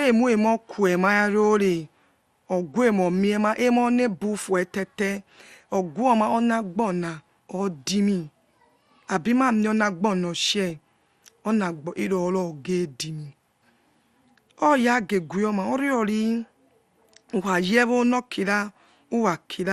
Oremoims kwemarone oguemomiema nebu fretete ognoma anagibona adimi abiriamionagbong osteonagos iroroghesini yage goma yori ukhajewo nioking working wrakira